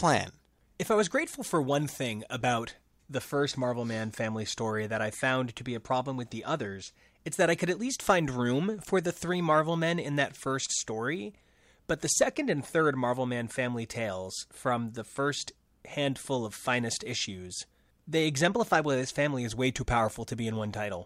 plan. If I was grateful for one thing about the first Marvel Man family story that I found to be a problem with the others, it's that I could at least find room for the three Marvel Men in that first story. But the second and third Marvel Man family tales from the first handful of finest issues, they exemplify why this family is way too powerful to be in one title.